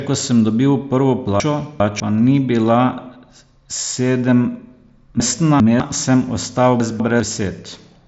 ko sem dobil prvo plačo, pa ni bila sedemmestna, sem ostal brez besed.